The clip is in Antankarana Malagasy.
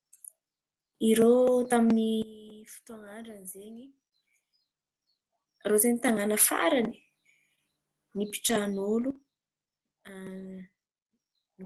irô tamin'ny fotoan̈a andra zen̈y, irô zen̈y tan̈àna farany nipitrahan'olo